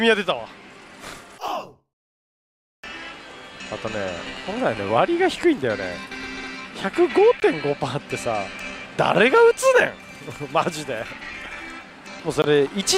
ミア出たわあとね本来ね割が低いんだよね105.5%ってさ誰が打つねん マジでもうそれ1